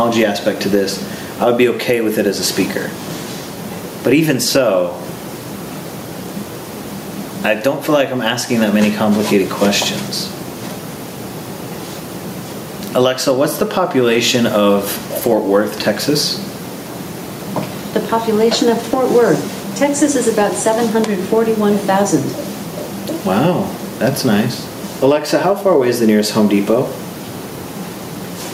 aspect to this, I would be okay with it as a speaker. But even so, I don't feel like I'm asking that many complicated questions. Alexa, what's the population of Fort Worth, Texas? The population of Fort Worth, Texas is about 741,000. Wow, that's nice. Alexa, how far away is the nearest Home Depot?